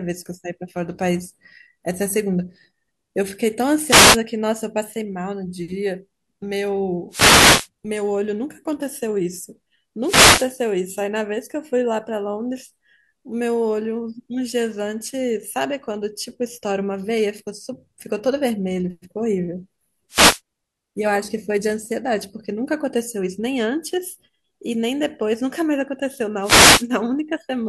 vez que eu saí pra fora do país, essa é a segunda. Eu fiquei tão ansiosa que, nossa, eu passei mal no dia. Meu meu olho nunca aconteceu isso. Nunca aconteceu isso. Aí na vez que eu fui lá para Londres, o meu olho, uns dias antes, sabe quando tipo estoura uma veia, ficou, su- ficou todo vermelho, ficou horrível. E eu acho que foi de ansiedade, porque nunca aconteceu isso, nem antes e nem depois, nunca mais aconteceu. Na última, na única semana